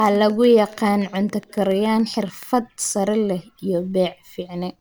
lagu yaqaan cunta kariyan xirfad sare leh iyo beec ficni